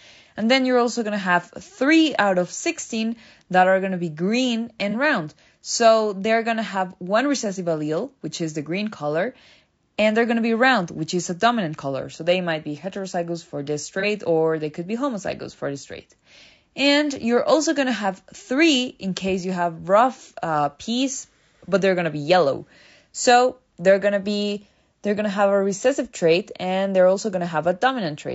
And then you're also going to have 3 out of 16 that are going to be green and round. So they're going to have one recessive allele, which is the green color, and they're going to be round, which is a dominant color. So they might be heterozygous for this trait or they could be homozygous for this trait. And you're also going to have three in case you have rough uh, peas, but they're going to be yellow. So they're going to be they're going to have a recessive trait and they're also going to have a dominant trait.